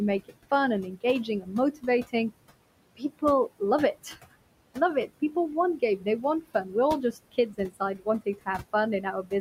make it fun and engaging and motivating people love it. Love it. People want game. They want fun. We're all just kids inside wanting to have fun in our